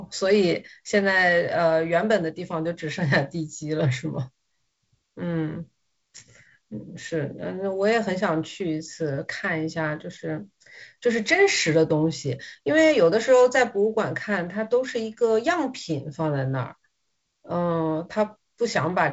所以现在呃原本的地方就只剩下地基了，是吗？嗯。嗯，是，嗯，我也很想去一次看一下，就是就是真实的东西，因为有的时候在博物馆看，它都是一个样品放在那儿，嗯，他不想把